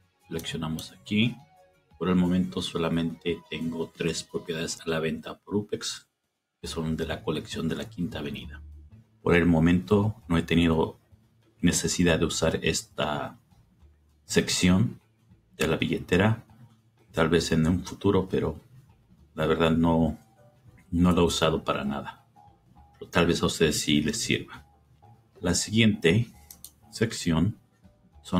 seleccionamos aquí por el momento solamente tengo tres propiedades a la venta por UPEX que son de la colección de la quinta avenida por el momento no he tenido necesidad de usar esta sección de la billetera tal vez en un futuro pero la verdad no lo la he usado para nada tal vez a ustedes sí les sirva. La siguiente sección son